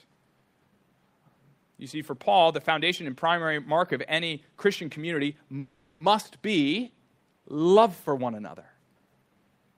You see, for Paul, the foundation and primary mark of any Christian community must be love for one another.